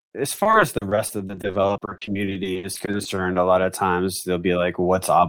As far as the rest of the developer community is concerned, a lot of times they'll be like, What's ABAP?